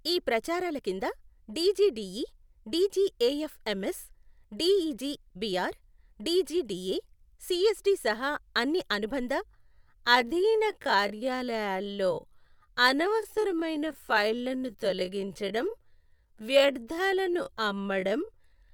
ఈ ప్రచారాల కింద DGDE, DGAFMS, DEGBR, DGDA, CSD సహా అన్ని అనుబంధ, అధీన కార్యాలయాల్లో అనవసరమైన ఫైళ్లను తొలగించడం, వ్యర్థాలను అమ్మడం,